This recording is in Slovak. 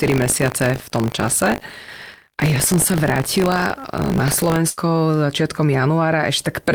mesiace v tom čase. A ja som sa vrátila e, na Slovensko začiatkom januára, ešte tak